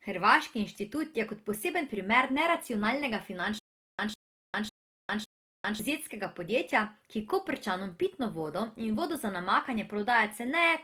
Hrvaški inštitut je kot poseben primer neracionalnega finančnega buzetskega podjetja, ki Koprčanom pitno vodo in vodo za namakanje prodaja ceneje